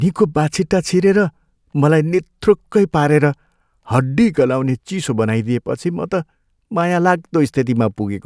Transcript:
पानीको बाछिटा छिरेर मलाई निथ्रुक्कै पारेर हड्डी गलाउने चिसो बनाइदिएपछि म त माया लाग्दो स्थितिमा पुगेको